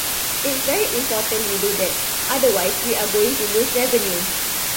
it's very important we do that otherwise we are going to lose revenue